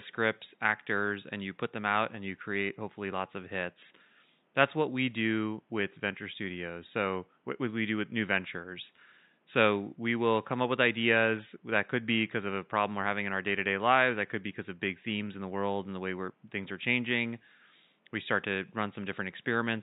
scripts, actors, and you put them out and you create hopefully lots of hits. That's what we do with venture studios. So, what we do with new ventures. So, we will come up with ideas that could be because of a problem we're having in our day to day lives, that could be because of big themes in the world and the way where things are changing we start to run some different experiments